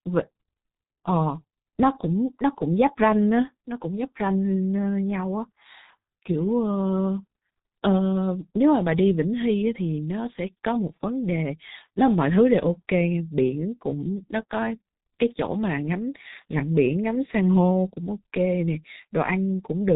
Vịnh ờ nó cũng nó cũng giáp ranh á, nó cũng giáp ranh ờ, nhau á kiểu ờ, ờ, nếu mà bà đi Vĩnh Hy á, thì nó sẽ có một vấn đề nó mọi thứ đều ok nghe. biển cũng nó có cái chỗ mà ngắm lặn biển ngắm san hô cũng ok nè đồ ăn cũng